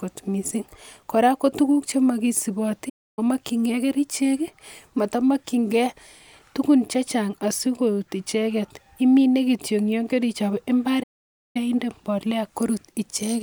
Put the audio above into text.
kot mising. Kora kotukuk chemakisipati, mamokchingei kerichek matamokchingei tukun chechang asikoet icheket. Imine kitio yon karichop mbaret inde mbolea korut ichegei.